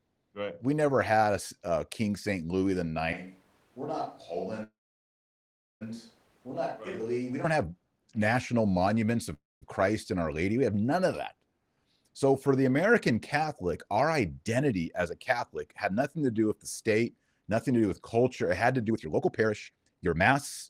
Right. We never had a, King St. Louis the Ninth. We're not Poland. We're not right. Italy. We don't have national monuments of Christ and Our Lady. We have none of that. So for the American Catholic, our identity as a Catholic had nothing to do with the state, nothing to do with culture. It had to do with your local parish, your mass,